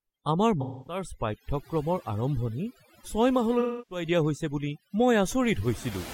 আমাৰ মাষ্টাৰ্ছ পাঠ্যক্ৰমৰ আৰম্ভণি ৬ মাহলৈ দিয়া হৈছে বুলি মই আচৰিত হৈছিলোঁ।